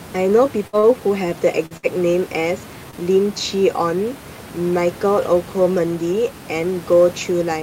I know People Who Have The exact name as Lim Chee Onn Michael Olcomendy and Goh Chiew Lye